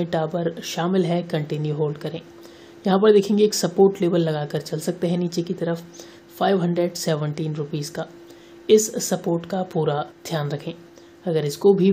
डाबर शामिल है continue hold करें यहाँ पर देखेंगे एक सपोर्ट लेवल लगाकर चल सकते हैं नीचे की तरफ फाइव हंड्रेड सेवनटीन रुपीज़ का इस सपोर्ट का पूरा ध्यान रखें अगर इसको भी